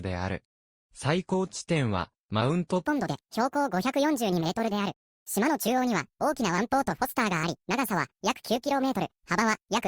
である。最高地点はマウントポンドで標高542メートルである。島の中央には大きなワンポートフォスターがあり、長さは約 9km、幅は約